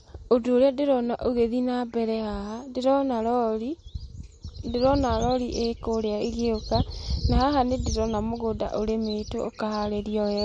Ũndũ ũrĩa ndĩrona ũgĩthiĩ na mbere haha, ndĩrona rori, ndĩrona rori ĩ kũrĩa ĩgĩũka, na haha nĩ ndĩrona mũgũnda ũrĩmĩmtwo ũkaharĩrio wega,